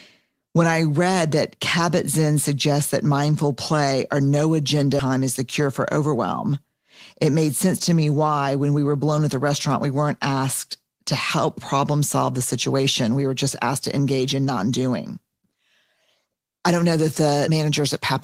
when I read that Kabat Zinn suggests that mindful play or no agenda, time is the cure for overwhelm, it made sense to me why, when we were blown at the restaurant, we weren't asked to help problem solve the situation. We were just asked to engage in non doing. I don't know that the managers at Pappas